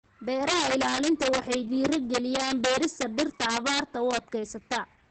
Beeraha ilaalinta waxay dhiirigeliyaan beerista dhirta abaarta u adkaysata.